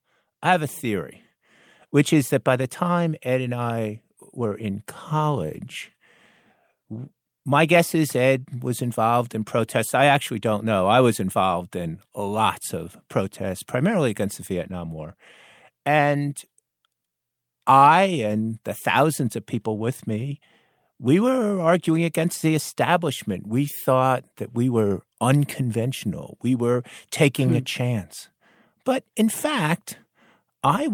I have a theory which is that by the time Ed and I were in college, my guess is Ed was involved in protests. I actually don't know. I was involved in lots of protests, primarily against the Vietnam War. And I and the thousands of people with me, we were arguing against the establishment. We thought that we were unconventional, we were taking mm-hmm. a hmm. chance. But in fact, I